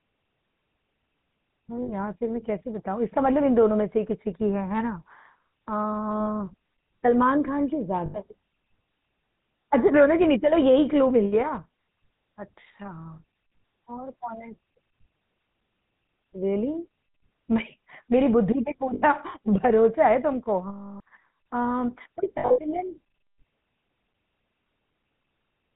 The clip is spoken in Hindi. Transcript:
नहीं यार फिर मैं कैसे बताऊं इसका मतलब इन दोनों में से किसी की है है ना आ, सलमान खान की ज्यादा है अच्छा दोनों की नहीं चलो यही क्लू मिल गया अच्छा और कौन है रियली मैं मेरी बुद्धि पे पूरा भरोसा है तुमको अम, कोई साउथ इंडियन